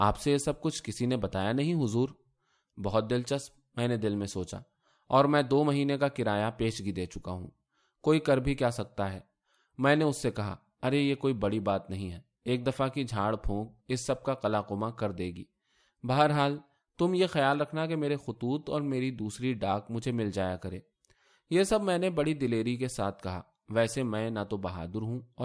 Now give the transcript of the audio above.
آپ سے یہ سب کچھ کسی نے بتایا نہیں حضور بہت دلچسپ میں نے دل میں سوچا اور میں دو مہینے کا کرایہ پیشگی دے چکا ہوں کوئی کر بھی کیا سکتا ہے میں نے اس سے کہا ارے یہ کوئی بڑی بات نہیں ہے ایک دفعہ کی جھاڑ پھونک اس سب کا کلا کما کر دے گی بہرحال تم یہ خیال رکھنا کہ میرے خطوط اور میری دوسری ڈاک مجھے مل جایا کرے یہ سب میں نے بڑی دلیری کے ساتھ کہا ویسے میں نہ تو بہادر ہوں